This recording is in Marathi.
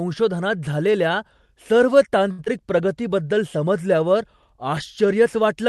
संशोधनात झालेल्या सर्व तांत्रिक प्रगतीबद्दल समजल्यावर आश्चर्यच वाटलं